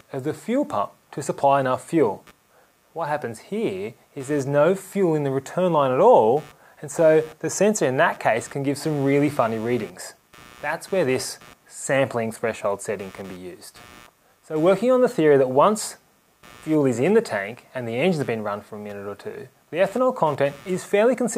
of the fuel pump to supply enough fuel. What happens here is there's no fuel in the return line at all, and so the sensor in that case can give some really funny readings. That's where this sampling threshold setting can be used. So working on the theory that once fuel is in the tank and the engine's been run for a minute or two, the ethanol content is fairly